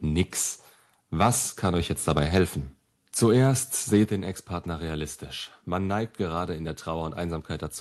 nix. Was kann euch jetzt dabei helfen? Zuerst seht den Ex-Partner realistisch. Man neigt gerade in der Trauer und Einsamkeit dazu,